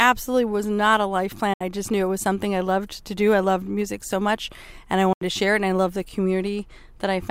absolutely was not a life plan. I just knew it was something I loved to do. I loved music so much, and I wanted to share it. And I love the community that I